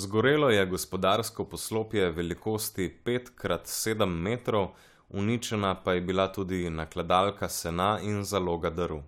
Zgorelo je gospodarsko poslopje velikosti pet krat sedem metrov, uničena pa je bila tudi nakladalka sena in zaloga drv.